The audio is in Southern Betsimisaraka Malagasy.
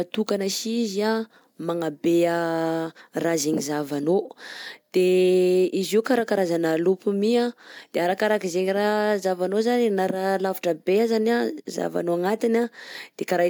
natokana sy izy a magnabe raha zegny zahavanao, de izy io karakarazana loupe mi de arakaraky zegny raha zahavanao zany e na raha lavitra be azany an zahavanao agnatiny de kara